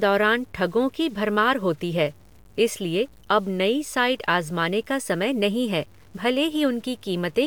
दौरान ठगों की भरमार होती है, इसलिए अब नई साइट आज़माने का समय नहीं है, भले ही उनकी कीमतें